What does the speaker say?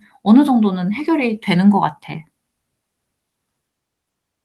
어느 정도는 해결이 되는 것 같아.